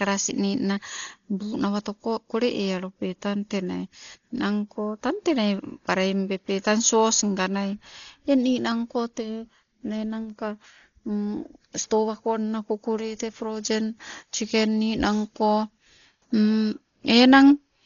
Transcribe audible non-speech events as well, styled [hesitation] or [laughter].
asin ninang buu nawatoko kole ealupe tang tenai ninangko tang tenai plaim bepee tan soi sosinganai. Eng ninangko te enang ka [hesitation] stowa konna kokole te, prozen siken ninangko [hesitation] enang,